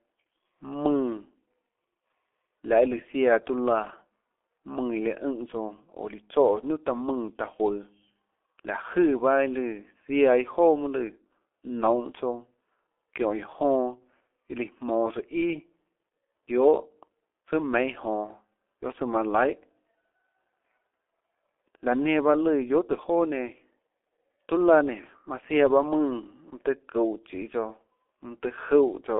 mùnã laê lùã ziaã tiuâ laã mùnã iã líã ùnhã tsouã oã líã tsoè niunà taã mùnã taã juøå láå jøè bahâ iã lùã ziaã iâ jouà mønâ lùã nounhå tsouã çióhå iã jonã iã líã jmoås tsøã ià guiohà tsùà meinhâ jonå guiohà tsøã manã laihà laå nenå bahâ lùã guiohà tùhå jonà nenã tiuâ laã nénå manã ziaã pahâ mùnã manâ tøhê çuuhå chiê tsouã manâ tøhê júhã tsouã.